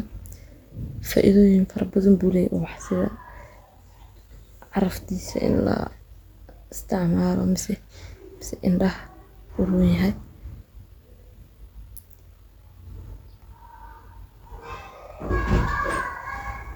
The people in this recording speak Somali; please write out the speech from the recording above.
Faaidhooyin badan ayuu leeyahy ubah sidha caraftiisa in laisticmaalayo mise indaha uronyahy.